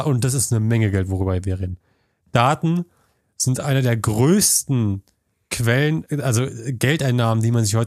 und das ist eine Menge Geld, worüber wir reden. Daten sind einer der größten Quellen, also Geldeinnahmen, die man sich